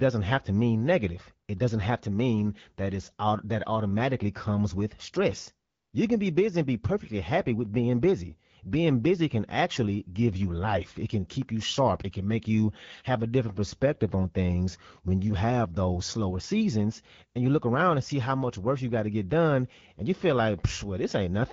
doesn't have to mean negative. It doesn't have to mean that it's out, that automatically comes with stress. You can be busy and be perfectly happy with being busy. Being busy can actually give you life. It can keep you sharp. It can make you have a different perspective on things when you have those slower seasons and you look around and see how much work you got to get done and you feel like, well, this ain't nothing.